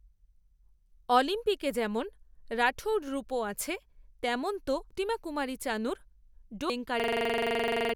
অলিম্পিকে যেমন রাঠৌড়রুপো আছে, তেমন তো প্রতিমাকুমারী চানুর, ডোপ কেলেঙ্কারিও